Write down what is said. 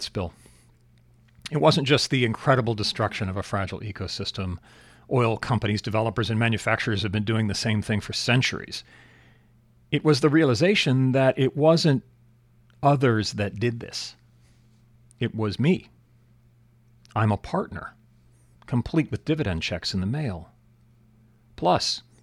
spill. It wasn't just the incredible destruction of a fragile ecosystem. Oil companies, developers, and manufacturers have been doing the same thing for centuries. It was the realization that it wasn't others that did this. It was me. I'm a partner, complete with dividend checks in the mail. Plus,